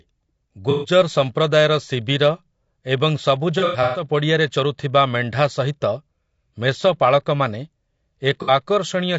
ଗୁଜ୍ଜର୍ ସମ୍ପ୍ରଦାୟର ଶିବିର ଏବଂ ସବୁଜ ଘାସ ପଡ଼ିଆରେ ଚରୁଥିବା ମେଣ୍ଢା ସହିତ ମେଷପାଳକମାନେ ଏକ ଆକର୍ଷଣୀୟ